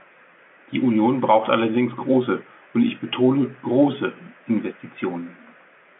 Die Union braucht allerdings große, und ich betone große, Investitionen.